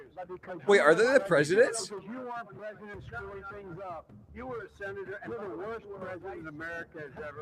Wait, are they the presidents? You want presidents screwing things up. You were a senator and You're the worst president America has ever